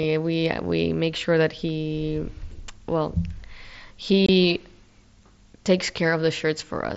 we we make sure that he well he takes care of the shirts for